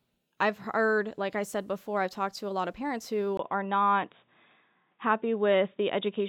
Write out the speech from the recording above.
I've heard, like I said before, I've talked to a lot of parents who are not happy with the education